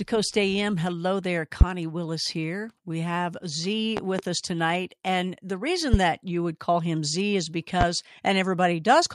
to Coast AM. Hello there. Connie Willis here. We have Z with us tonight. And the reason that you would call him Z is because, and everybody does